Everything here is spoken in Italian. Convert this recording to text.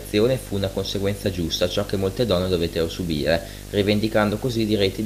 reazione fu una conseguenza giusta a ciò che molte donne dovettero subire, rivendicando così i diritti